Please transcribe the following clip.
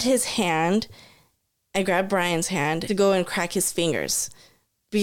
his hand. I grabbed Brian's hand, go and crack his fingers.